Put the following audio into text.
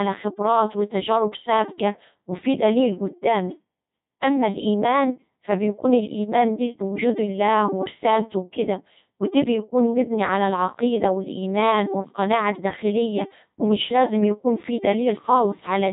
على خبرات وتجارب سابقة وفيه دليل قدامي. أما الإيمان، فبيكون الإيمان ده بوجود الله ورسالته وكدا وده بيكون مبني على العقيدة والإيمان والقناعة الداخلية ومش لازم يكون فيه دليل خالص على